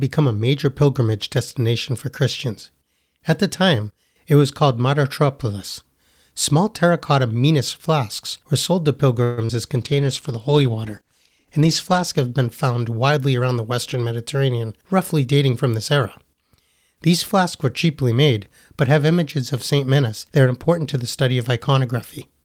become a major pilgrimage destination for Christians. At the time, it was called Martyropolis. Small terracotta Menas flasks were sold to pilgrims as containers for the holy water, and these flasks have been found widely around the western Mediterranean, roughly dating from this era. These flasks were cheaply made, but have images of St. Menas that are important to the study of iconography.